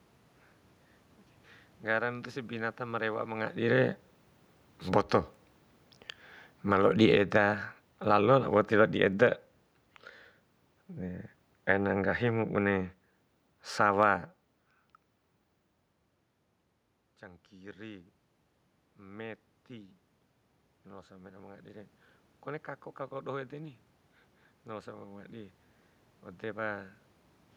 nggaran desi binata ma rewo ama ngadire mboto, ma loa dieda lalo lao ma wati loa di eda. aina nggahimu bune sawa, jangkiri, meti, na losa mena amangadiri. Kone kako kako doho edeni, na losa amangadi. Edempa